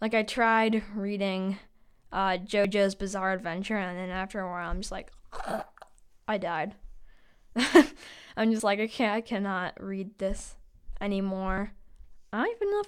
like I tried reading uh, JoJo's Bizarre Adventure, and then after a while, I'm just like, I died. I'm just like, okay, I cannot read this anymore. I don't even know if